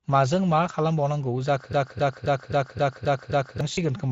माजों मा खालामबावनांगै जाखो लायनांसिगोन